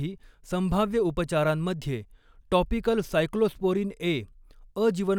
संभाव्य उपचारांमध्ये topical cyclosporine A, a